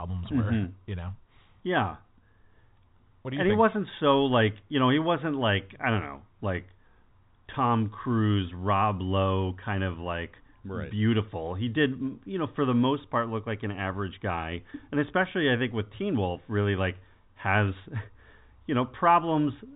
problems were, mm-hmm. you know. Yeah. What do you And think? he wasn't so like, you know, he wasn't like, I don't know, like Tom Cruise, Rob Lowe kind of like right. beautiful. He did, you know, for the most part look like an average guy. And especially I think with Teen Wolf really like has you know problems